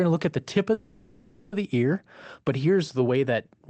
going to look at the tip of the ear, but here's the way that